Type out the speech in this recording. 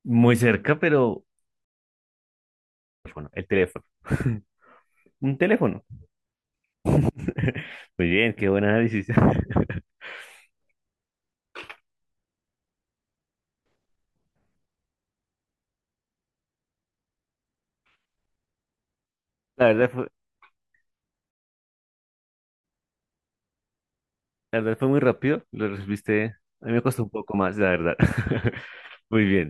Muy cerca, pero teléfono, el teléfono. Un teléfono. Muy bien, qué buen análisis. La verdad fue, la verdad fue muy rápido, lo resolviste. A mí me costó un poco más, la verdad. Muy bien.